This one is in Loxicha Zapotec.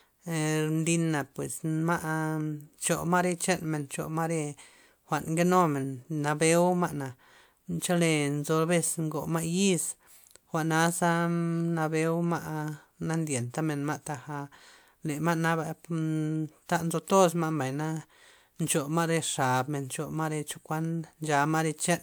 mdina pues ma' ncho re chanmen ncho ma' re jwa'n nke numen, nabyo'u ma' na chole nzo re bes ngo ma' yis, jwa'na za nabio'u ma' na ndienta men ma' taja le ma' naba ta' nzo tos ma' mbayna nchu ma' re xabmen ncho kuan ncha ma' re